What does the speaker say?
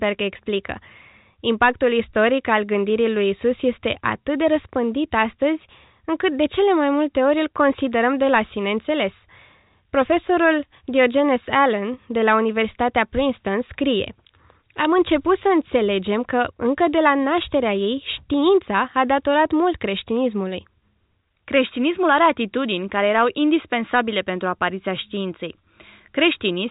explică. Impactul istoric al gândirii lui Isus este atât de răspândit astăzi, încât de cele mai multe ori îl considerăm de la sine înțeles. Profesorul Diogenes Allen de la Universitatea Princeton scrie – am început să înțelegem că, încă de la nașterea ei, știința a datorat mult creștinismului. Creștinismul are atitudini care erau indispensabile pentru apariția științei. Creștinii,